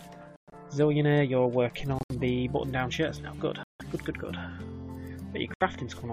Zillionaire, you're working on the button-down shirts now. Good, good, good, good. But your crafting's coming